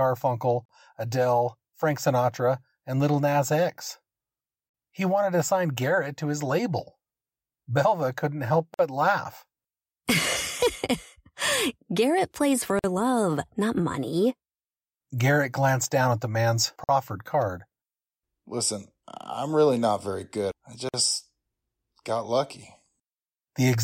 Garfunkel, Adele, Frank Sinatra, and Little Nas X. He wanted to sign Garrett to his label. Belva couldn't help but laugh. Garrett plays for love, not money. Garrett glanced down at the man's proffered card. Listen, I'm really not very good. I just got lucky. The